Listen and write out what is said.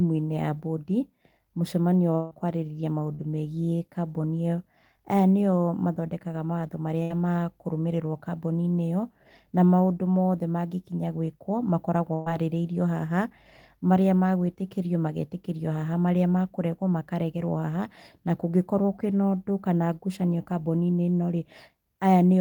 rumuinĩ ya mbundĩ. Mũcemanio kũarĩrĩria maũndũ megie kambũni ĩyo. Aya nĩo mathondekaga mawatho marĩa makũrũmĩrĩrwo kambũniinĩ ĩyo na maũndũ mothe mangĩkinya gwikwo makoragwo marĩrĩirio haha marĩa magũĩtĩkĩrio magetĩkĩrio haha marĩa mekũregwo makaregerwo haha na kũngĩkorwo kwĩ nondũ kana ngucanio kambũnĩ ino rĩ, aya nĩo